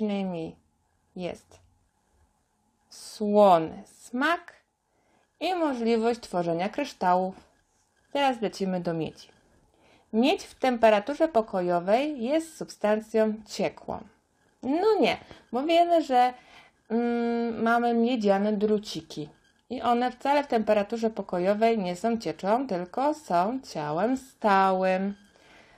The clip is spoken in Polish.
jest słony smak i możliwość tworzenia kryształów. Teraz lecimy do miedzi. Miedź w temperaturze pokojowej jest substancją ciekłą. No nie, bo wiemy, że mm, mamy miedziane druciki i one wcale w temperaturze pokojowej nie są cieczą, tylko są ciałem stałym.